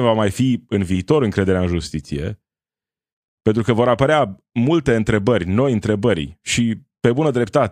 va mai fi în viitor încrederea în justiție? Pentru că vor apărea multe întrebări, noi întrebări și pe bună dreptate,